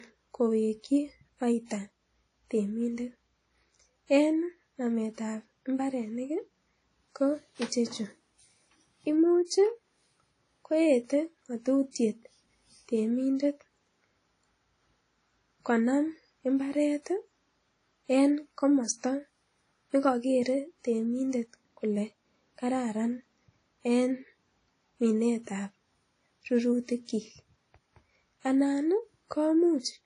koweki faida temindet. En nametab mmbaret ko icheju: imuch koyete ng'atutiet temindet konam mbaret en komosta ne kokere temindet kole kararan en minet ab rurutikyik anan komuch